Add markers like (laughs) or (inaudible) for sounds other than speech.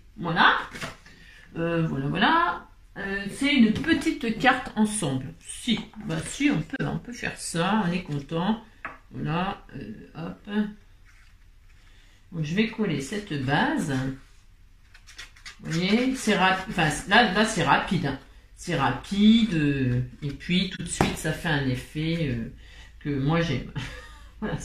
Voilà. Euh, voilà, voilà. Euh, c'est une petite carte ensemble. Si, bah si, on peut, on peut faire ça. On est content. Voilà, euh, hop. Donc, je vais coller cette base. Vous voyez, c'est rapide. Enfin, là, là c'est rapide. Hein c'est rapide euh, et puis tout de suite ça fait un effet euh, que moi j'aime. (laughs) voilà,